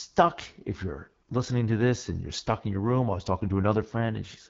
stuck if you're listening to this and you're stuck in your room. I was talking to another friend and she said,